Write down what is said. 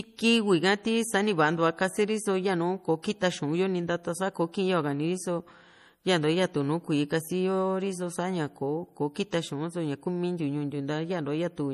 kiwi ha ti sani va´a ntua kaseri só yanu kò´o kita xu´un yo ninta ta´sa kò´o kii´n yoa´kai riso yantua yatu nùù kui´i kasiyo riso sa´ña kò´o ko kita xu´un só ña kumintiu ñuu ntiu nira yantua yatu